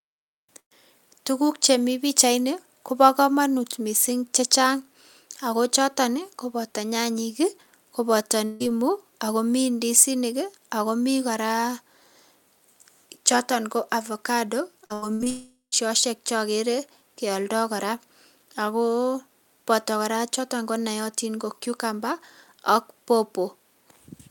Tukuk che mi pichaini kobo kamunut mising che chang. Aku choton koboto nyanyek, koboto ndimu, akomi ndisinik, akumi kora choton ko avocado, akomi kisiosiek che agere ke aldo kora, ako bota kora choton ko nayatin ko cucumber ak pawpaw.